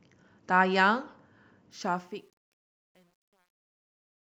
Dayang Syafiqah and Syed